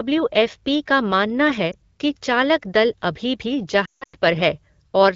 W F P का मानना है कि चालक दल अभी भी जहाज पर है और